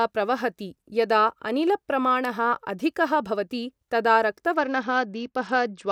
प्रवहति यदा अनिलप्रमाणः अधिकः भवति तदा रक्तवर्णः दीपःज्वाल्यते